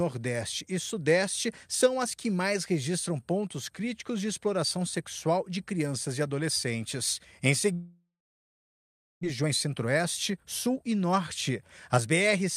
Nordeste e Sudeste são as que mais registram pontos críticos de exploração sexual de crianças e adolescentes. Em seguida, regiões Centro-Oeste, Sul e Norte. As BR